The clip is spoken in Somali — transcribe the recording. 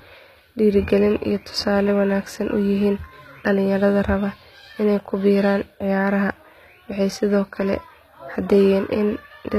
dhiirrigelin iyo tusaale wanaagsan u yihiin dhalinyarada raba inay ku biiraan ciyaaraha waxay sidoo kale caddeeyeen in